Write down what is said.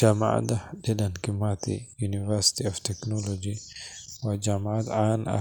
Jaamacadda Dedan Kimathi University of Technology waa jaamacad caan